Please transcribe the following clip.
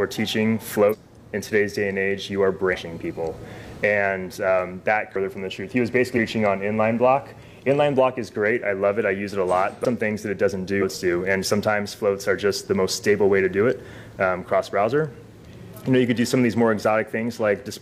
or teaching floats in today's day and age, you are brainwashing people. And um, that further from the truth. He was basically preaching on inline block. Inline block is great. I love it. I use it a lot. some things that it doesn't do floats do. And sometimes floats are just the most stable way to do it um, cross browser you know, you could do some of these more exotic things like display